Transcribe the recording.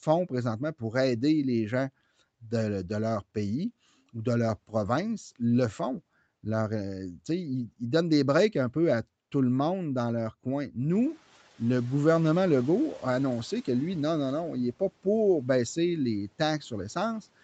font présentement pour aider les gens de, leur pays ou de leur province, le font. Euh, ils, donnent des breaks un peu à tout le monde dans leur coin. Nous, le gouvernement Legault a annoncé que lui, non, non, non, il n'est pas pour baisser les taxes sur l'essence.